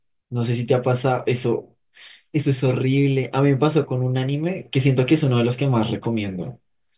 No sé si te ha pasado eso, eso es horrible. A mí me pasó con un anime que siento que es uno de los que más recomiendo.